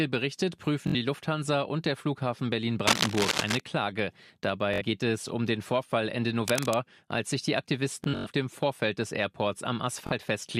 berichtet, prüfen die Lufthansa und der Flughafen Berlin-Brandenburg eine Klage. Dabei geht es um den Vorfall Ende November, als sich die Aktivisten auf dem Vorfeld des Airports am Asphalt festklebten.